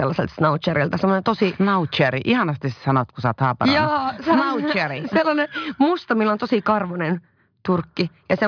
sellaiselta snoucherilta. Sellainen tosi... Snaucheri, ihanasti sanot, kun sä oot Joo. Snaucheri. Sellainen musta, millä on tosi karvonen turkki ja